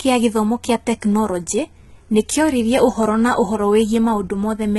kĩa gĩthomo kĩa tekinoronjĩ nĩ kĩoririe ũhoro na ũhoro wĩgiĩ maũndũ mothe